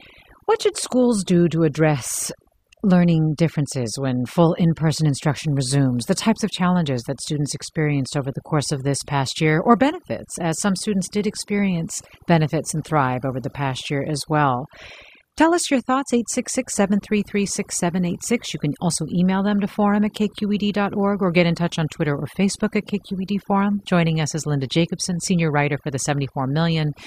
What should schools do to address learning differences when full in person instruction resumes? The types of challenges that students experienced over the course of this past year, or benefits, as some students did experience benefits and thrive over the past year as well. Tell us your thoughts, 866-733-6786. You can also email them to forum at kqed.org or get in touch on Twitter or Facebook at KQED Forum. Joining us is Linda Jacobson, senior writer for the 74 million,